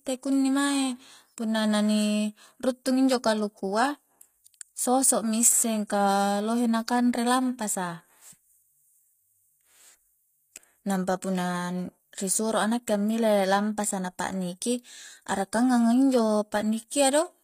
kunni mae punna na ni ruttung injo kalukua soso'mi isseng ka lohe na kanre lampasa, nampa punna ri suro a nakke ammile lampasa na pa'niki arekangngang a injo pa'nikia do